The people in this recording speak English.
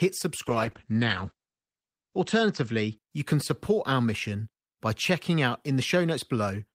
hit subscribe now. Alternatively, you can support our mission by checking out in the show notes below